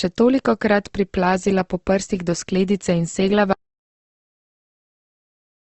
še tolikokrat priplazila po prstih do skledice in segla